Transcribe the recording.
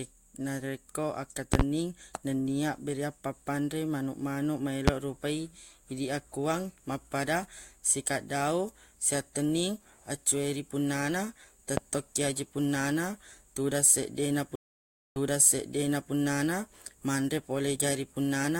narekko akkatenni nennia abbereang pappanre manuq manuq maelo rupa i idi akkuang mappada sikaddao siattenni accue ri punnana tettong ki aje punnana tudang seddena punnana manre pole jari punnana